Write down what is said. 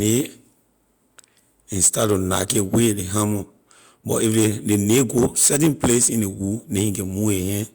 nail and start to knack it with ley hammer but if ley ley nail go certain place in ley hole then he can move his hand